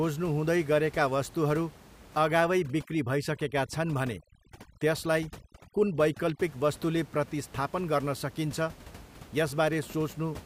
खोज्नुहुँदै गरेका वस्तुहरू अगावै बिक्री भइसकेका छन् भने त्यसलाई कुन वैकल्पिक वस्तुले प्रतिस्थापन गर्न सकिन्छ, यसबारे सोच्नु